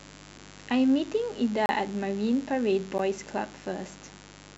I am meeting Ilda at Marine Parade Boys Club first